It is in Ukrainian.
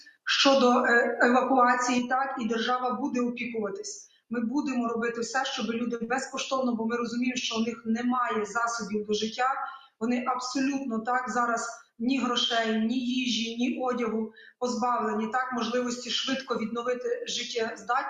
щодо е, евакуації, так і держава буде опікуватись. Ми будемо робити все, щоб люди безкоштовно, бо ми розуміємо, що у них немає засобів до життя. Вони абсолютно так зараз ні грошей, ні їжі, ні одягу позбавлені так можливості швидко відновити життєздатність.